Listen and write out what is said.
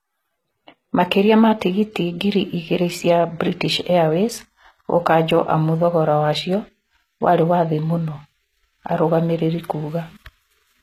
Makĩria ma tigiti ngiri igĩrĩ cia British Airways gũkanjwo amu thogora wacio warĩ wa thĩ mũno," arũgamĩrĩri kuga